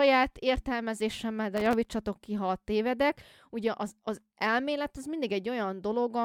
saját értelmezésemmel, de javítsatok ki, ha tévedek, ugye az, az elmélet az mindig egy olyan dolog,